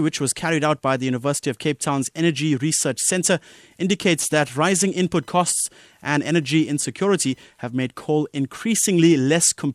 which was carried out by the University of Cape Town's Energy Research Centre, indicates that rising input costs and energy insecurity have made coal increasingly less